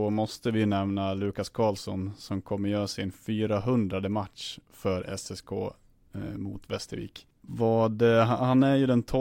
måste vi nämna Lukas Karlsson som kommer göra sin 400 match för SSK eh, mot Västervik. Vad, han är ju den